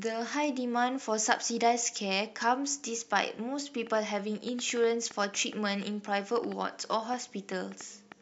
the high demand for subsidised care comes despite most people having insurance for treatment in private wards or hospitals